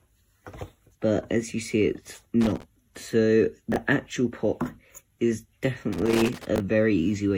But as you see, it's not. So, the actual pop is definitely a very easy way